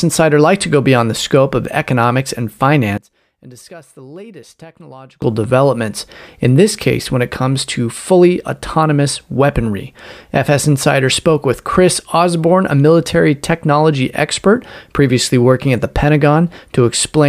Insider like to go beyond the scope of economics and finance and discuss the latest technological developments, in this case, when it comes to fully autonomous weaponry. FS Insider spoke with Kris Osborne, a military technology expert previously working at the Pentagon, to explain